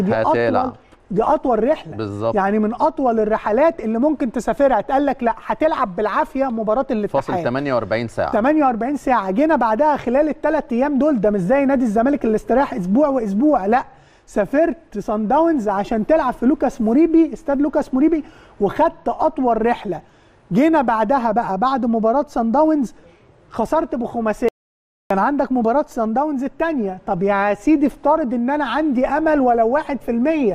دي اطول دي اطول رحله بالزبط. يعني من اطول الرحلات اللي ممكن تسافرها اتقال لك لا هتلعب بالعافيه مباراه الاتحاد فاصل 48 ساعه 48 ساعه جينا بعدها خلال الثلاث ايام دول ده مش زي نادي الزمالك اللي استراح اسبوع واسبوع لا سافرت سان داونز عشان تلعب في لوكاس موريبي استاد لوكاس موريبي وخدت اطول رحله جينا بعدها بقى بعد مباراه سان داونز خسرت بخماسيه كان عندك مباراة سان داونز الثانية طب يا سيدي افترض ان انا عندي امل ولو واحد في المية